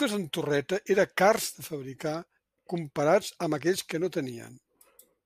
amb torreta era cars de fabricar comparats amb aquells que no tenien.